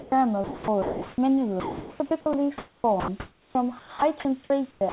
Hydrothermal ore minerals typically form from high temperature